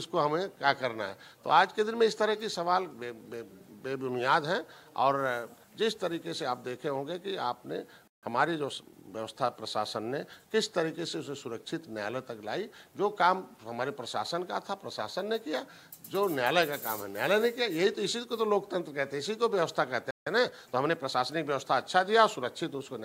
किसको हमें क्या करना है तो आज के दिन में इस तरह की सवाल बेबुनियाद बे, बे हैं और जिस तरीके से आप देखे होंगे कि आपने हमारे जो व्यवस्था प्रशासन ने किस तरीके से उसे सुरक्षित न्यायालय तक लाई जो काम हमारे प्रशासन का था प्रशासन ने किया जो न्यायालय का काम है न्यायालय ने किया यही तो इसी को तो लोकतंत्र कहते हैं इसी को व्यवस्था कहते हैं ना तो हमने प्रशासनिक व्यवस्था अच्छा दिया सुरक्षित उसको